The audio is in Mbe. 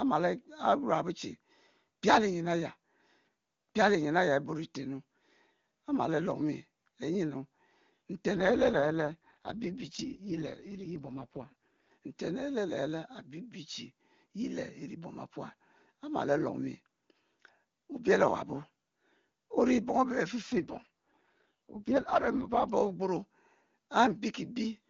amal arue abo che piali nyin aya. pia nyi aya eburi ete-nnu amul alomi lenyenu nten le he le le he le abi bi che ye le iri bom bepuap nten lehele le' he' le abibi che yile iri bom bepual amal alomi obiel owabo ori bom abeh befe fe bom are papa owabo ogburo